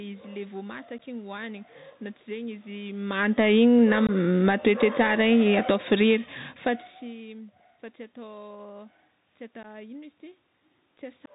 izy le vao masaky igny hoagniny, na tsy zegny izy manta igny na matoetoe tsara igny atao friry fa tsy fa tsy atao tsy ata ino izy ty tsy